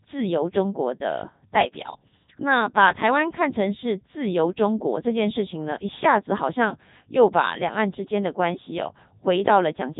自由中国的代表。那把台湾看成是自由中国这件事情呢，一下子好像又把两岸之间的关系哦，回到了蒋